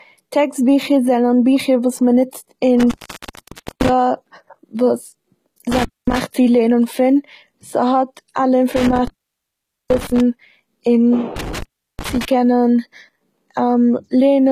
טעקסט ביכער זענען ביכער וואס מ'נוצט אין שולע וואס געמאכט צו לערנען פון. ס'האט אלע אינפערמאציע קענען לערנען